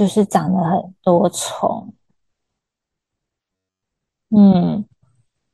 就是长了很多虫，嗯，